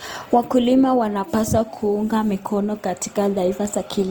Wakulima wanapaswa kuunga mkono tafiti za kilimo.